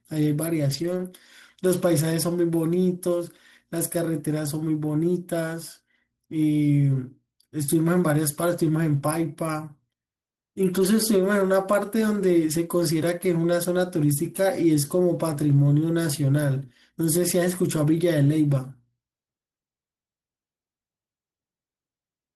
Ahí hay variación. Los paisajes son muy bonitos, las carreteras son muy bonitas. Y estuvimos en varias partes, estuvimos en Paipa. Incluso estuvimos en una parte donde se considera que es una zona turística y es como patrimonio nacional. No sé si has escuchado Villa de Leyva.